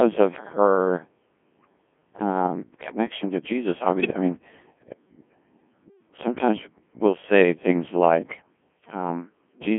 of her um, connection to Jesus. Obviously, I mean, sometimes we'll say things like um,